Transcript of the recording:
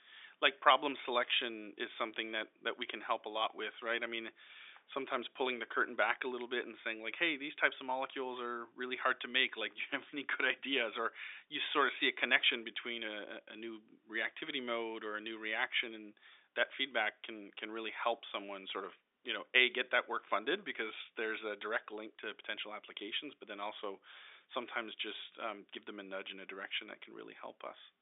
like problem selection is something that that we can help a lot with, right? I mean, sometimes pulling the curtain back a little bit and saying like, "Hey, these types of molecules are really hard to make. Like, do you have any good ideas?" Or you sort of see a connection between a, a new reactivity mode or a new reaction, and that feedback can can really help someone sort of you know a get that work funded because there's a direct link to potential applications but then also sometimes just um, give them a nudge in a direction that can really help us